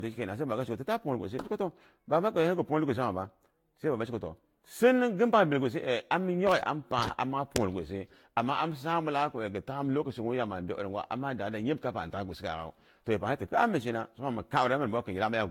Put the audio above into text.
tok ti sheko tate punghulung baba ko eh sinniu ghm bak pungwul sim? Ku eh, am am pangha yok she ama pungwul gwisi. Ama am samu la ku eh ta'ghm lokashi ngwuya ma bi aure ngwa amma dang da yemi kaya. pang da dak'gh gwisi gak panghawu. Toh yepay he ti tok'gha mi shena. Toh sukpang mi kaan aurena min ɓe ci yepang mi tok'gha